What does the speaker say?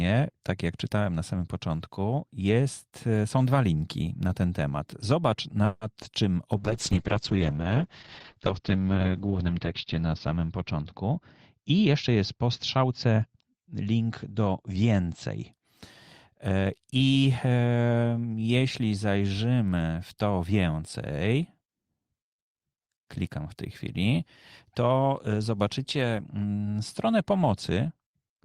tak jak czytałem na samym początku, jest, e, są dwa linki na ten temat. Zobacz, nad czym obecnie pracujemy, to w tym e, głównym tekście na samym początku. I jeszcze jest po strzałce link do więcej. E, I jeśli zajrzymy w to więcej, klikam w tej chwili, to e, zobaczycie mm, stronę pomocy,